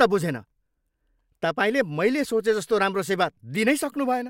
बुझेन। तपाईँले मैले सोचेजस्तो राम्रो सेवा दिनै सक्नुभएन।